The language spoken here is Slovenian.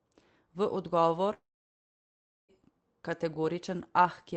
V odgovor kategoričen: 'Ah, kje